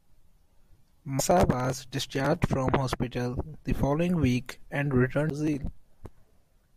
Massa was discharged from hospital the following week and returned Brazil.